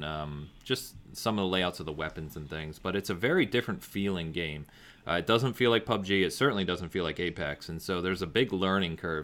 um, just some of the layouts of the weapons and things. But it's a very different feeling game. Uh, it doesn't feel like PUBG. It certainly doesn't feel like Apex. And so there's a big learning curve